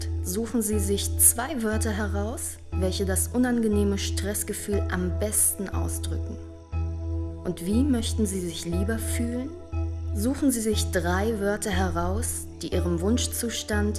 suchen Sie sich zwei Wörter heraus, welche das unangenehme Stressgefühl am besten ausdrücken. Und wie möchten Sie sich lieber fühlen? Suchen Sie sich drei Wörter heraus, die Ihren Wunschzustand